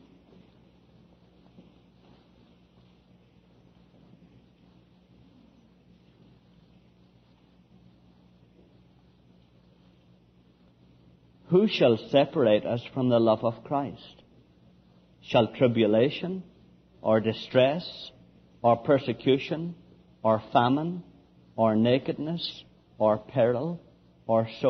Who shall separate us from the love of Christ? Shall tribulation, or distress, or persecution, or famine, or nakedness, or peril or